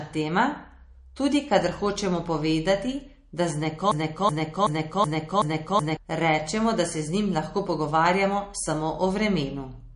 tema, tudi kadar hočemo povedati, da z nekom rečemo, da se z njim lahko pogovarjamo samo o vremenu.